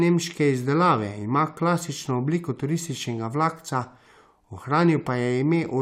nemške izdelave, ima klasično obliko turističnega vlakca, ohranil pa je ime